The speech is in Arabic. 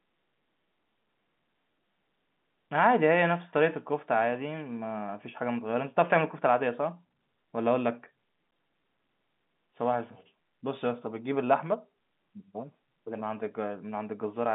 عادي هي نفس طريقة الكفتة عادي ما فيش حاجة متغيرة انت بتعرف تعمل الكفتة العادية صح ولا اقول لك صباح الفل بص يا اسطى بتجيب اللحمة تمام؟ من عند الج... من عند الجزار